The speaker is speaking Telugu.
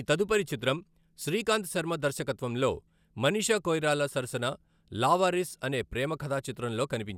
తదుపరి చిత్రం శ్రీకాంత్ శర్మ దర్శకత్వంలో మనీషా కొయిరాలా సరసన లావారిస్ అనే ప్రేమ కథా చిత్రంలో కనిపించారు